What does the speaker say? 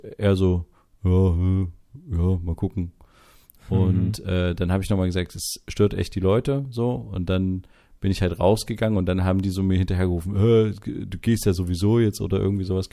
er so, ja, ja, mal gucken. Mhm. Und äh, dann habe ich nochmal gesagt, es stört echt die Leute so. Und dann bin ich halt rausgegangen und dann haben die so mir hinterhergerufen, äh, du gehst ja sowieso jetzt oder irgendwie sowas,